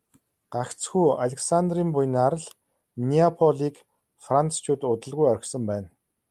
Гагцхүү Александрын буянаар л Неаполийг францчууд удалгүй орхисон байна.